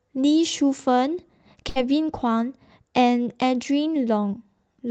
Lee Shu Fen Kevin Kwan and Adrin Long